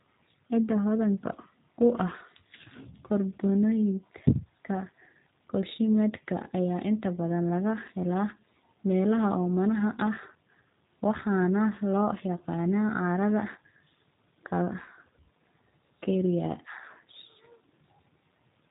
Ciidda hodanka ku ah kaarboonaydh-ka kaalshiyamka ayaa inta badan laga helaa meelaha oomanaha ah waxaana loo yaqaannaa carrada calcareous.